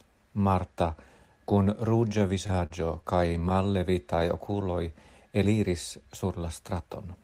Marta kun ruĝa vizaĝo kaj mallevitaj okuloj eliris sur la straton.